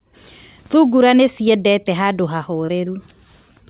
Thungura nĩ ciendete handũ hahoreru.